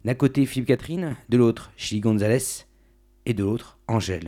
D'un côté Philippe Catherine, de l'autre Chili Gonzalez, et de l'autre Angèle.